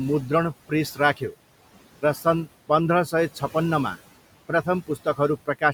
मुद्रण प्रेस राख्यो र सन् पन्ध्र सय छपन्नमा प्रथम पुस्तकहरू